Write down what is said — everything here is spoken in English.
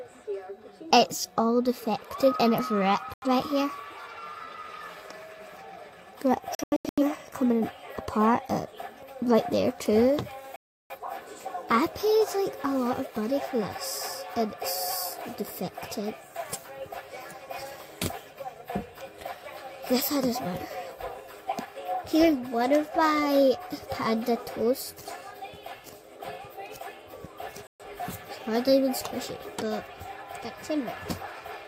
It's all defected and it's ripped right here. Ripped right here, coming apart uh, right there too. I paid like a lot of money for this and it's defected. Guess I just want. Here's one of my panda toast. I didn't even it, but that's in there.